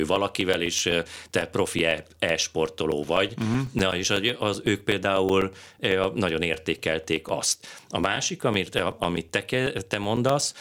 valakivel, és te profi e-, e-sportoló vagy. Uh-huh. Na, és az, az ők például például nagyon értékelték azt. A másik, amit, amit te, te mondasz,